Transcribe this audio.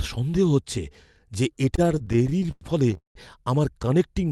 সন্দেহ হচ্ছে যে, এটার দেরির ফলে আমার কানেক্টিং